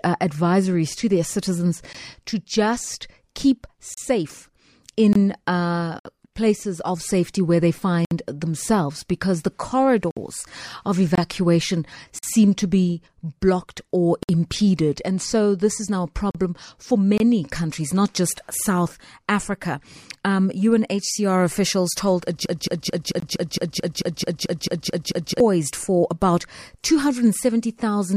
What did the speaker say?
uh, advisories to their citizens to just keep safe in uh, places of safety where they find themselves because the corridors of evacuation seem to be blocked or impeded. And so this is now a problem for many countries, not just South Africa. Um, UNHCR officials told a Geneva poised for about 270,000